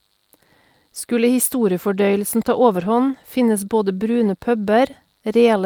Skulle historiefordøyelsen ta overhånd , finnes både brune puber, reale